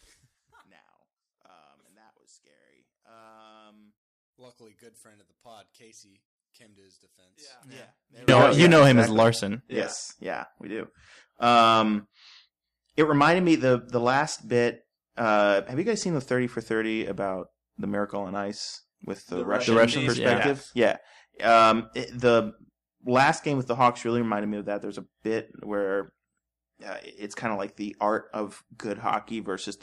now. Um, and that was scary. Um, Luckily, good friend of the pod, Casey, came to his defense. Yeah. Yeah. you know, you know him exactly. as Larson. Yeah. Yes. Yeah, we do. Um, it reminded me the the last bit. Uh, have you guys seen the thirty for thirty about the Miracle on Ice with the, the Russian, Russian perspective? Yeah. yeah. Um, it, the last game with the Hawks really reminded me of that. There's a bit where uh, it's kind of like the art of good hockey versus the